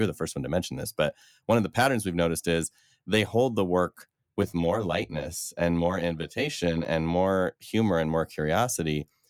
were the first one to mention this, but one of the patterns we've noticed is they hold the work with more lightness and more invitation and more humor and more curiosity